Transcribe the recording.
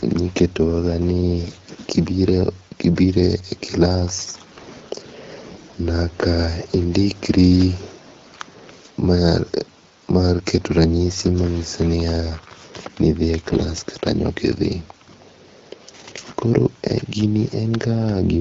ne iketowa ga ni kibiro e klas to nyaka indikri mar keto ranyisi manyiso ni ne in e klas kata nne ok idhi. Koro gini en ga